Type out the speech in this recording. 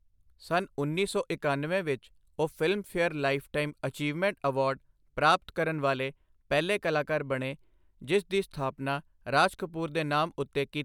ਸੰਨ ਉੱਨੀ ਸੌ ਇਕਣਵੇਂ ਵਿੱਚ ਉਹ ਫਿਲਮਫੇਅਰ ਲਾਈਫਟਾਈਮ ਅਚੀਵਮੈਂਟ ਅਵਾਰਡ ਪ੍ਰਾਪਤ ਕਰਨ ਵਾਲੇ ਪਹਿਲੇ ਕਲਾਕਾਰ ਬਣੇ, ਜਿਸ ਦੀ ਸਥਾਪਨਾ ਰਾਜ ਕਪੂਰ ਦੇ ਨਾਮ ਉੱਤੇ